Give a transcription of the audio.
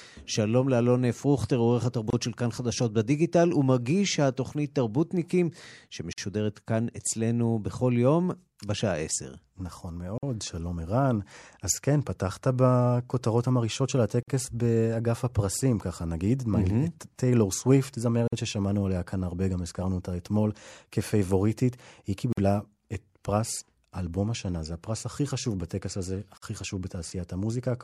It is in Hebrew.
שלום לאלון אה, פרוכטר, עורך התרבות של כאן חדשות בדיגיטל, ומגיש התוכנית תרבותניקים, שמשודרת כאן אצלנו בכל יום, בשעה 10. נכון מאוד, שלום ערן. אז כן, פתחת בכותרות המרעישות של הטקס באגף הפרסים, ככה נגיד. Mm-hmm. טיילור סוויפט, זמרת ששמענו עליה כאן הרבה, גם הזכרנו אותה אתמול כפייבוריטית, היא קיבלה את פרס אלבום השנה, זה הפרס הכי חשוב בטקס הזה, הכי חשוב בתעשיית המוזיקה,